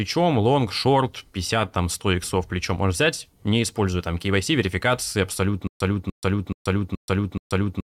плечом, лонг, шорт, 50, там, 100 иксов плечом можешь взять, не используя там KYC, верификации абсолютно регистрации,